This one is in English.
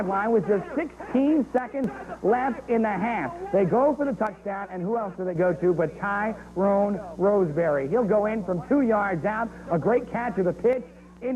line with just 16 seconds left in the half. They go for the touchdown, and who else do they go to but Tyrone Roseberry? He'll go in from two yards out. A great catch of the pitch into